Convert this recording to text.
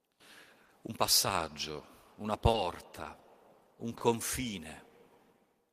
Un passaggio, una porta, un confine